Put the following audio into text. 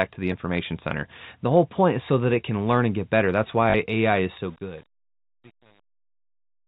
back to the information center. The whole point is so that it can learn and get better. That's why AI is so good because it wants